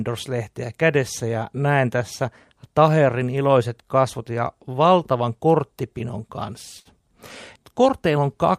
Doors-lehteä kädessä ja näen tässä Taherin iloiset kasvot ja valtavan korttipinon kanssa. Korteilla on